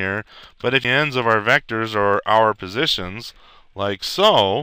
here, but if ends of our vectors or our positions, like so,